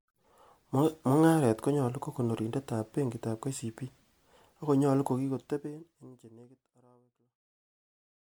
Mungaret konyolu ko konorindetab benkitab KCB,ak konyolu kokikoteben en chenekit arawek loo.